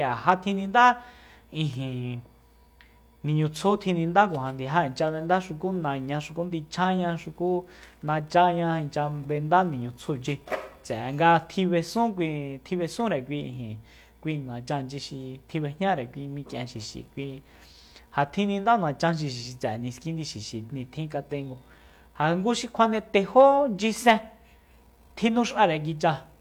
ja ja tjinindá ijin niñutsju tjinda kuajande ja inchya b'enda xukun náñá xuku ndihcjaña xuku nachaña inchya b'enda niñitsjuchi tse'e nga tjib'esu kui tjib'esunre kui ijin kui nachanchi xi tjianre kui mik'ien xixi ja tjininda nachan xixi tse'e niskindi xixi nitjin katengu ja nguxi kjuane tejó nchyisen tjinux'are kicha